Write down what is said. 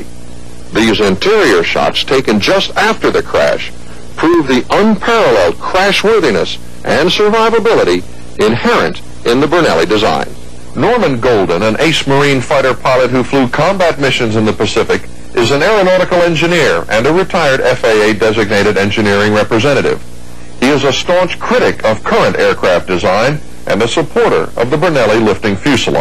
These interior shots taken just after the crash prove the unparalleled crashworthiness and survivability inherent in the Burnelli design. Norman Golden, an ace Marine fighter pilot who flew combat missions in the Pacific, is an aeronautical engineer and a retired FAA designated engineering representative. He is a staunch critic of current aircraft design and a supporter of the Burnelli lifting fuselage.